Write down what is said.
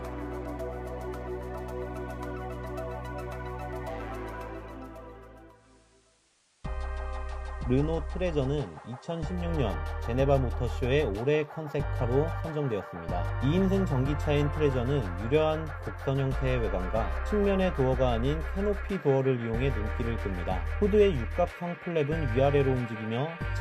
르노 트레저는 2016년 제네바 모터쇼의 올해 컨셉카로 선정되었습니다. 2인승 전기차인 트레저는 유려한 곡선 형태의 외관과 측면의 도어가 아닌 캐노피 도어를 이용해 눈길을 끕니다. 후드의 육각형 플랩은 위아래로 움직이며